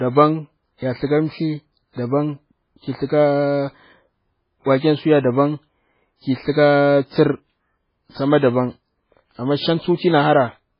daban ya sthika msthi dabam ki sthikaa waken suya daban ki sthik wakan soya tsama daban. Amma shan tsuwo ti yana hara